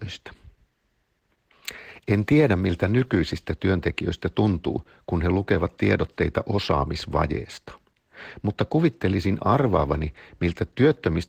En tiedä, miltä nykyisistä työntekijöistä tuntuu, kun he lukevat tiedotteita osaamisvajeesta. Mutta kuvittelisin arvaavani, miltä työttömistä